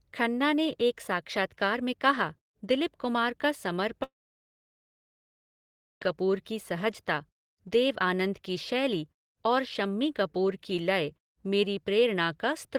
खन्ना ने एक साक्षात्कार में कहा, "दिलीप कुमार का समर्पण कपूर की सहजता, देव आनंद की शैली और शम्मी कपूर की लय, मेरी प्रेरणा का